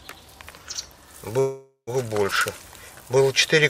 Было больше. Было 4